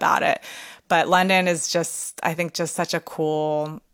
about it but london is just i think just such a cool